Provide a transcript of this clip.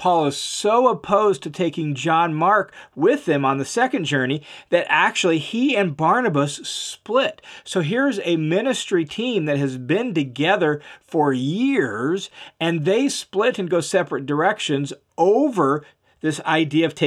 Paul is so opposed to taking John Mark with them on the second journey that actually he and Barnabas split. So here's a ministry team that has been together for years, and they split and go separate directions over this idea of